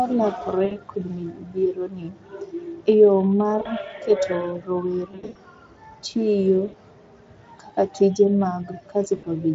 makore kod midhiero ni e yoo mar keto rowere tiyo kaka tije mag kazi kwa